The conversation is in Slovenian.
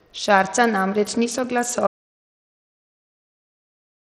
Šarca namreč niso glasovi